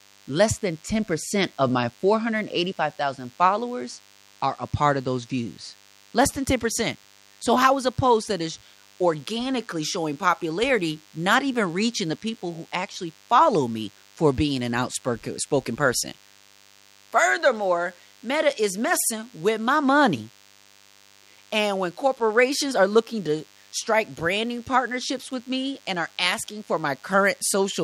less than 10% of my 485,000 followers are a part of those views. Less than 10%. So, how is a post that is organically showing popularity not even reaching the people who actually follow me for being an outspoken person? Furthermore, Meta is messing with my money. And when corporations are looking to strike brand new partnerships with me and are asking for my current social